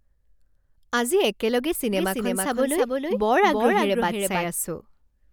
আজি একেলগে চিনেমাখন চাবলৈ বৰ আগ্ৰহেৰে বাট চাই আছো